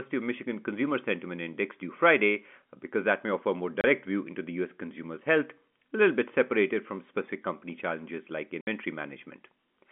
University of Michigan Consumer Sentiment Index due Friday because that may offer a more direct view into the US consumer's health a little bit separated from specific company challenges like inventory management.